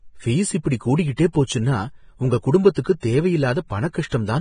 fees இப்படி கூடிக்கிட்டே போச்சுன்னா உங்க குடும்பத்துக்குத் தேவையில்லாத பணக்கஷ்டம்தான்